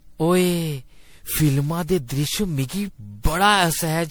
ओऐऽ! फिल्मा दे द्रिश्श मिगी बड़ा असैह्‌ज